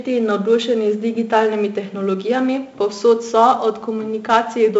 in navdušeni z digitalnimi tehnologijami, povsod so, od komunikacij